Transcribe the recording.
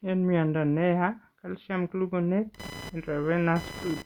En mnyondo neyaa , calcium gluconate , intravenous fluids